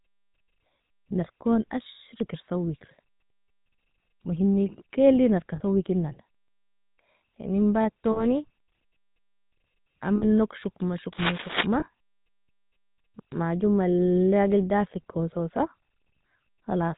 narkon asheriker sawikri, mohiminkeli narka sawikinana, inin ibatoni, amanog shokma shokma shokma, majon malle agil dafika ososa khalasili